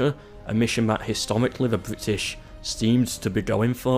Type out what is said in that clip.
a mission that historically the British seemed to be going for